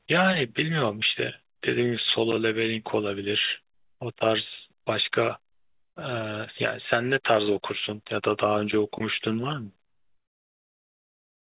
Yani bilmiyorum işte. Dediğim gibi solo leveling olabilir. O tarz başka e, yani sen ne tarz okursun ya da daha önce okumuştun var mı?